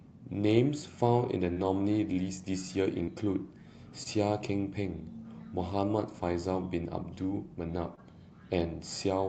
Names found in The nominees' list This Year include Seah Kian Peng Muhamad Faisal Bin Abdul Manap and Seow